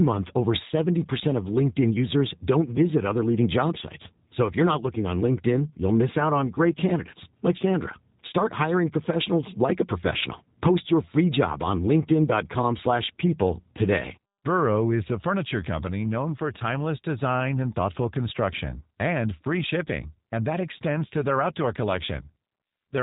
month, over 70% of LinkedIn users don't visit other leading job sites. So if you're not looking on LinkedIn, you'll miss out on great candidates like Sandra. Start hiring professionals like a professional. Post your free job on linkedin.com/people today. Burrow is a furniture company known for timeless design and thoughtful construction and free shipping, and that extends to their outdoor collection. Their